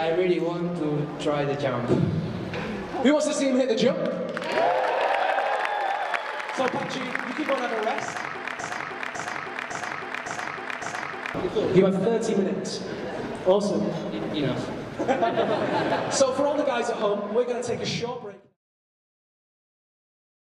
I really want to try the jump. Who wants to see him hit the jump? So, Patxi, you keep on having a rest. You have 30 minutes. Awesome. You know. so for all the guys at home, we're going to take a short break.